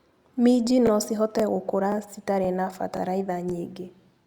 Minji nocihote gũkũra citarĩ na bataraitha nyingĩ.